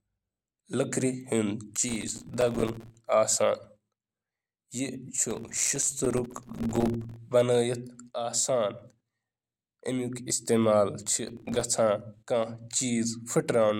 یوس کا چیٖز پھیٹرانیس